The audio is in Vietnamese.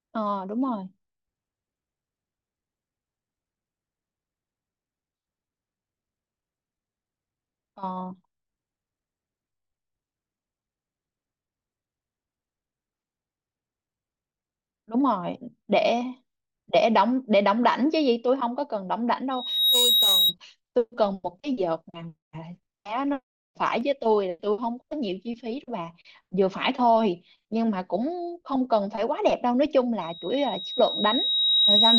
ờ đúng rồi ờ đúng rồi để để đóng để đóng đảnh chứ gì tôi không có cần đóng đảnh đâu tôi cần tôi cần một cái vợt mà giá nó phải với tôi là tôi không có nhiều chi phí đâu bà vừa phải thôi nhưng mà cũng không cần phải quá đẹp đâu nói chung là chủ yếu là chất lượng đánh Làm sao